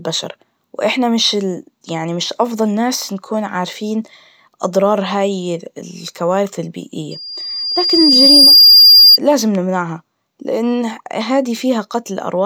البشر, وإحنا مشال- يعني مش أفضل ناس نكون عارفين أضرار هاي الكوارث البيئية, لكن الجريمة لازم نمنعها, لأنه هاذي فيها قتل أرواح